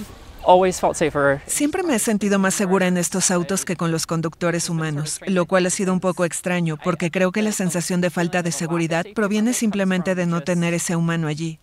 Siempre me he sentido más segura en estos autos que con los conductores humanos, lo cual ha sido un poco extraño porque creo que la sensación de falta de seguridad proviene simplemente de no tener ese humano allí,